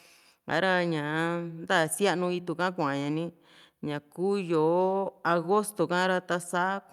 a´ra ñaa nta sianu itu kuaña ni ñakuu yó´o agosto ka ra ta sa